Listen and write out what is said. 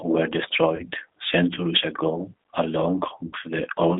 were destroyed centuries ago along with the old